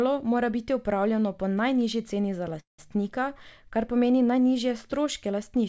mora biti opravljeno po najnižji ceni za lastnika, kar pomeni najnižje stroške lastništva.